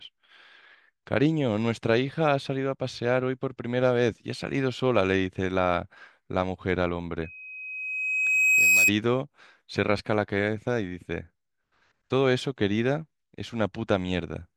Cariño, nuestra hija ha salido a pasear hoy por primera vez y ha salido sola, le dice la, la mujer al hombre. El marido se rasca la cabeza y dice, Todo eso, querida, es una puta mierda.